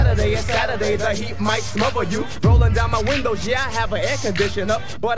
Saturday, it's Saturday, the heat might smother you. Rolling down my windows, yeah, I have an air conditioner, but